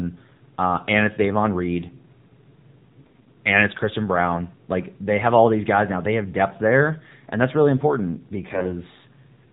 uh, and it's Davon Reed and it's Christian Braun. Like they have all these guys now. They have depth there, and that's really important because